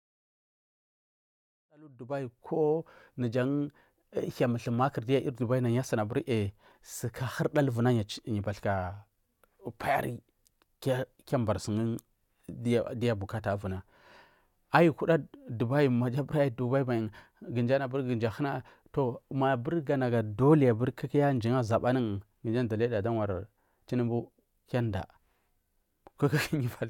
mdu ahurda alu ɗuɓɗai ko najan hia muthu ko makur yu asini abir suku ahurda aliku yu bathika payari kiu aɓari su giu abukata ifuna ma ayukuda dubai mai ma nada kiu inda adawari tinubu